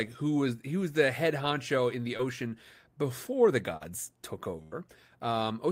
who was he was the head honcho in the ocean before the gods took over, um,